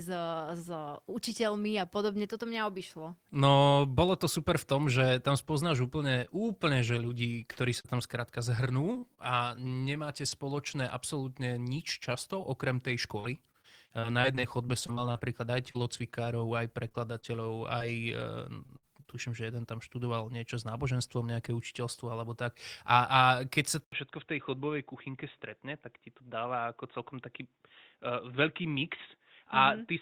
s, so, so učiteľmi a podobne. Toto mňa obišlo. No, bolo to super v tom, že tam spoznáš úplne, úplne, že ľudí, ktorí sa tam skrátka zhrnú a nemáte spoločné absolútne nič často, okrem tej školy. E, na jednej chodbe som mal napríklad aj telocvikárov, aj prekladateľov, aj e, tuším, že jeden tam študoval niečo s náboženstvom, nejaké učiteľstvo alebo tak. A, a keď sa to všetko v tej chodbovej kuchynke stretne, tak ti to dáva ako celkom taký uh, veľký mix a mm-hmm. ty sa